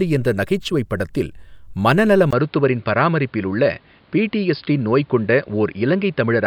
என்ற நகைச்சுவைப் படத்தில் மனநல மருத்துவரின் பராமரிப்பிலுள்ள பிடிஎஸ்டி நோய் கொண்ட ஓர் இலங்கைத் தமிழராக